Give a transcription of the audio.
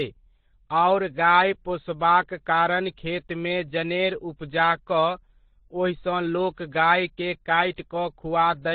आओर गाय पोसबाक कारण खेतमे जनेर उपजा कऽ ओहिसँ लोक गाएके काटि कऽ खुआ